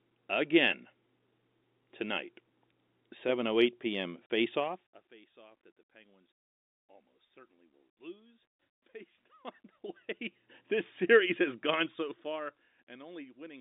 again tonight. 7:08 p.m. face-off, a face-off that the Penguins almost certainly will lose based on the way this series has gone so far and only winning